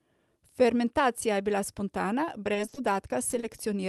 Fermentacija je bila spontana, brez dodatka selekcioniranih